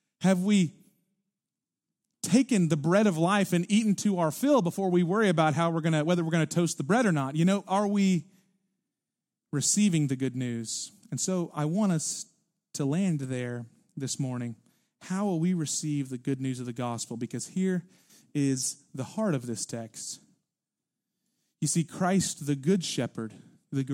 Have we taken the bread of life and eaten to our fill before we worry about how we're going to whether we're going to toast the bread or not? You know, are we receiving the good news? And so I want us to land there this morning. How will we receive the good news of the gospel? Because here is the heart of this text. You see, Christ, the Good Shepherd, the